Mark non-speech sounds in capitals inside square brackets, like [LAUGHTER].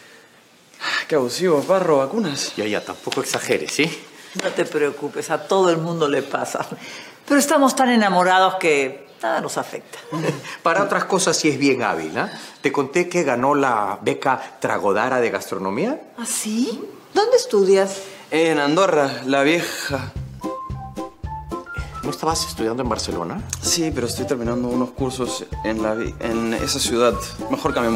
Qué abusivo, barro, vacunas. Ya, ya, tampoco exageres, ¿sí? No te preocupes, a todo el mundo le pasa. Pero estamos tan enamorados que nada nos afecta. [LAUGHS] Para otras cosas sí es bien hábil, ¿ah? Te conté que ganó la beca Tragodara de Gastronomía. ¿Ah, sí? ¿Dónde estudias? En Andorra, la vieja. ¿No estabas estudiando en Barcelona? Sí, pero estoy terminando unos cursos en, en esa ciudad. Mejor cambiemos